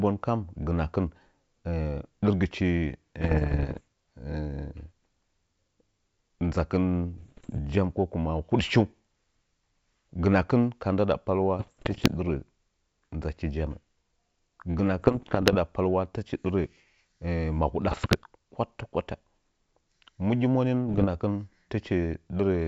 Kobon kam, gɨnakɨn dɨrgɨchi nzakɨn jam ko kuma huɗchiu? Hɨnakɨn ka ndɨɗa palwa tɨchi dɨrə nzachi jam. Ginakɨn ka ndɨɗa palwa tɨchi ɗɨrə mahuɗa sɨkə kwatakwata. Mu gi munin gɨnakɨn tɨchi dɨrə